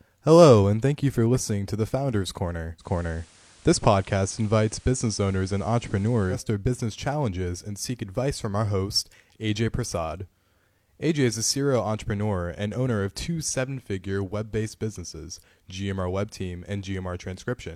Hello, and thank you for listening to the Founders Corner. This podcast invites business owners and entrepreneurs to discuss their business challenges and seek advice from our host, AJ Prasad. AJ is a serial entrepreneur and owner of two seven figure web based businesses, GMR Web Team and GMR Transcription,